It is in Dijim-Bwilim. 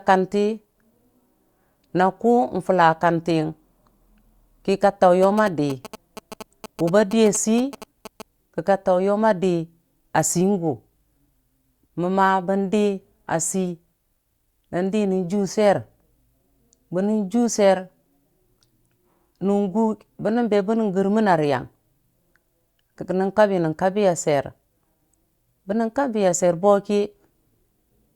kante na kʊ fulla kanti yəng ki ka tau yom madii wʊba dəyasei ki ka tau yomma dii a sagʊ məma bən dii sei nən dii nən ju swer bə nən jʊsweir nən gu bənən be bənən gərməna rəyang ki kənən kabiya sweir bənnən kwabiya sweir bə ki